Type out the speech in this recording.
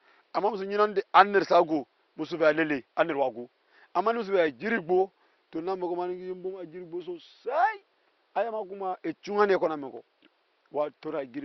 amma emu su nyima ende anet waa go amma emu su vɛɛ agirigbo to eme amɛko ema ne hisi bwoma agirigbo so sai aya ma ku ma ecuna niɛ kɔ eme amɛko waa tot agirigbo